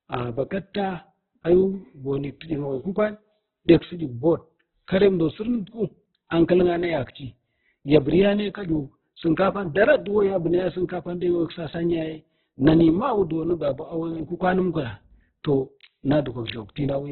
ah bakatta ayu gonin tiꞌyim aven aikukwa ɗek seyik bon karem do sirin no ankali ame i gag ci agi duwon yabina gane sinkafan dare nek avile sinkafa sasan yaye nani mawu duwon nubaba awen aikwukwan num kwaya toh nədukwak jawuk tinau i